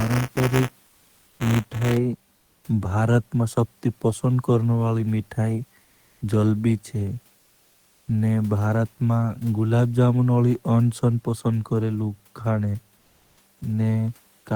परंपरिक मिठाई, भारत मा सब्टी पशन करना वाली मिठाई जल्बी छे। ने भारत मा गुलाब जामुन अली अंसन पशन करे लुग खाने। ने